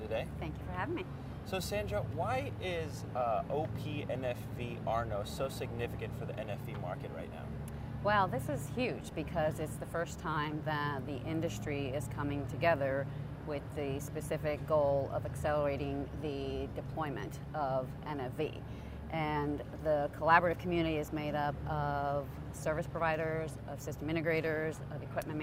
today. Thank you for having me. So Sandra, why is uh, OPNFV Arno so significant for the NFV market right now? Well, this is huge because it's the first time that the industry is coming together with the specific goal of accelerating the deployment of NFV. And the collaborative community is made up of service providers, of system integrators, of equipment